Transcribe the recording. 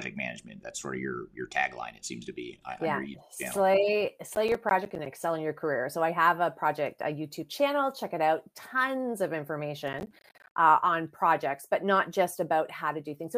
Management." That's sort of your your tagline. It seems to be. Uh, yeah, slay slay your project and excel in your career. So I have a project, a YouTube channel. Check it out. Tons of information uh, on projects, but not just about how to do things. So